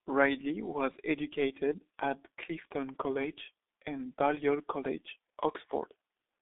Ridley was educated at Clifton College and Balliol College, Oxford.